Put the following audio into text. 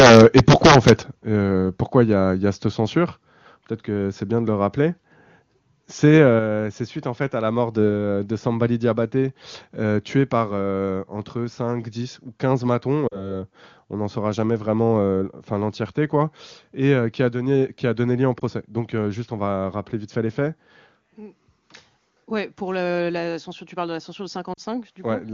pourquoi en fait Pourquoi il y a cette censure Peut-être que c'est bien de le rappeler. Euh, c'est suite en fait à la mort de, de Sambali Diabaté, euh, tué par euh, entre 5, 10 ou 15 matons. on n'en saura jamais vraiment l'entièreté, quoi. Et qui, a donné, qui a donné lieu en procès. Donc, juste, on va rappeler vite fait les faits. Ouais, pour tu parles de la censure de 55, du ouais,